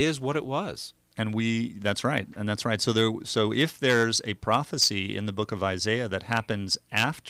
is what it was. And we, that's right, and that's right. So there, so if there's a prophecy in the book of Isaiah that happens after